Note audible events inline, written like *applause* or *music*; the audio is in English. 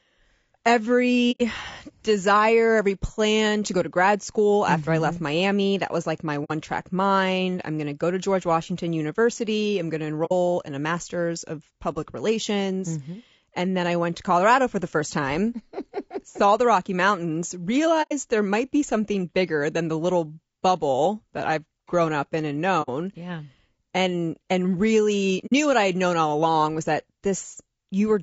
every desire, every plan to go to grad school after mm-hmm. I left mm-hmm. Miami. That was like my one track mind. I'm going to go to George Washington University. I'm going to enroll in a master's of public relations. Mm-hmm. And then I went to Colorado for the first time, *laughs* saw the Rocky Mountains, realized there might be something bigger than the little bubble that I've grown up in and known. Yeah. And and really knew what I had known all along was that this you were